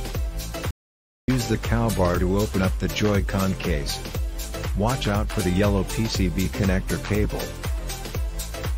Use the crowbar to open up the Joy-Con case. Watch out for the yellow PCB connector cable.